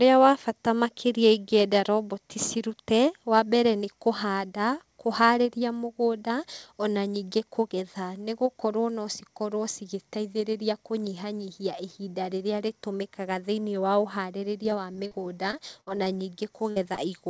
ũrĩa wa bata makĩria ĩngĩenda romboti cirute, wa mbere nĩ kũhanda, kũharĩria mũgũnda, ona ningĩ kũgetha. Nĩ gũkorwo no cikorwo cigĩteithĩrĩria kũnyihanyihia ihinda rĩrĩa rĩtũmĩkaga thĩiniĩ wa ũharĩrĩria wa mĩgũnda ona ningĩ kũgetha igwa